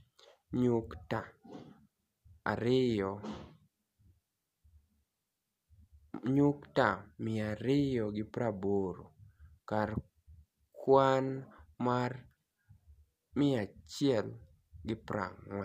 niyukta 280 kar kwani mar 140.